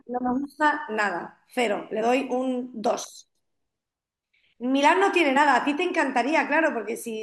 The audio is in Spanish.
no me gusta nada, cero, le doy un dos Milán no tiene nada, a ti te encantaría, claro, porque si